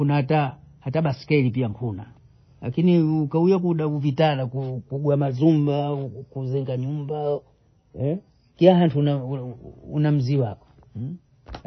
kuna taa, hata baiskeli pia nkuna, lakini ukawiye kuda u vitana kugwana zwina, kuvunja nyumba, kiya hantu una mzii wako,